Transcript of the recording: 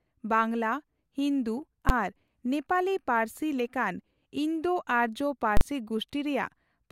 ᱵᱟᱝᱞᱟ, ᱦᱤᱱᱫ ᱟᱨ ᱱᱮᱯᱟᱞᱤ ᱯᱟᱹᱨᱥᱤ ᱞᱮᱠᱟᱱ ᱤᱱᱫᱚᱼᱟᱨᱡᱚ ᱯᱟᱹᱨᱥᱤᱜᱩᱥᱴᱤ ᱨᱮᱭᱟᱜ